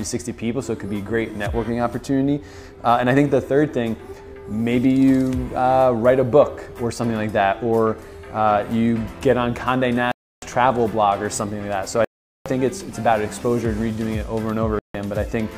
to 60 people, so it could be a great networking opportunity. Uh, and I think the third thing, maybe you uh, write a book or something like that, or uh, you get on Condé Nast travel blog or something like that. So I think it's, it's about exposure and redoing it over and over again. But I think